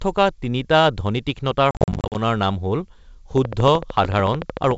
থকা তিনিটা ধ্বনিতীক্ষ্ণতাৰ সম্ভাৱনাৰ নাম হ’ল, শুদ্ধ, সাধাৰণ, আৰু